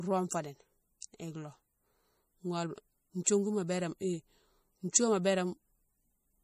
rome fonini ilo gholma, thiougouma birane hi thiouwama birane